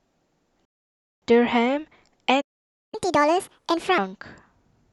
Dirham N T Dollars and Franc